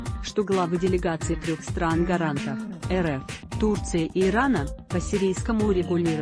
что главы делегаций трех стран-гарантов, РФ, Турции и Ирана, по сирийскому урегулированию,